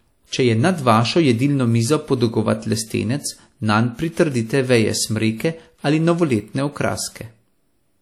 Če je nad vašo jedilno mizo podolgovat lestenec, nanj pritrdite veje smreke ali novoletne okraske.